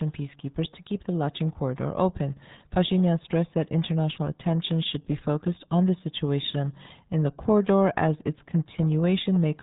peacekeepers to keep the Lachin corridor open. Pashinyan stressed that international attention should be focused on the situation in the corridor as its continuation may